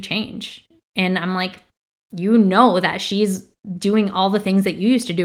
change? And I'm like, you know that she's doing all the things that you used to do